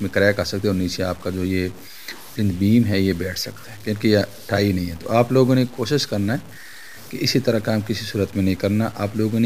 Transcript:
crack आ सकते है और नीचे आपका जो ये प्लिंथ बीम है ये बैठ सकता है क्योंकि यह टाई नहीं है तो आप लोगों ने कोशिश करना है कि इसी तरह काम किसी सूरत में नहीं करना आप लोगों ने